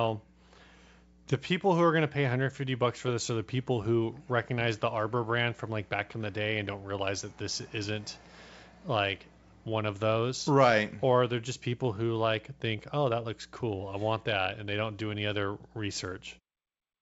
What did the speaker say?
know the people who are going to pay 150 bucks for this are the people who recognize the Arbor brand from like back in the day and don't realize that this isn't like one of those. Right. Or they're just people who like think, "Oh, that looks cool. I want that." And they don't do any other research. Yeah.